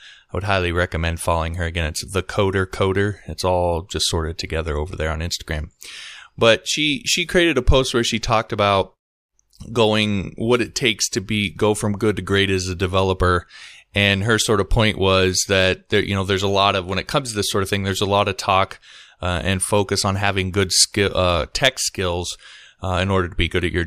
I would highly recommend following her. Again, it's the Coder Coder. It's all just sorted together over there on Instagram. But she she created a post where she talked about going what it takes to be go from good to great as a developer and her sort of point was that there you know there's a lot of when it comes to this sort of thing there's a lot of talk uh, and focus on having good skill uh, tech skills uh, in order to be good at your